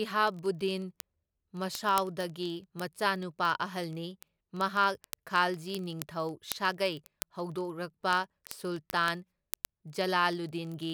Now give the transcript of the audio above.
ꯁꯤꯍꯥꯕꯨꯗꯗꯤꯟ ꯃꯁꯎꯗꯀꯤ ꯃꯆꯥꯅꯨꯄꯥ ꯑꯍꯜꯅꯤ, ꯃꯍꯥꯛ ꯈꯥꯜꯖꯤ ꯅꯤꯡꯊꯧ ꯁꯥꯒꯩ ꯍꯧꯗꯣꯔꯛꯄ ꯁꯨꯜꯇꯥꯟ ꯖꯂꯥꯂꯨꯗꯗꯤꯟꯒꯤ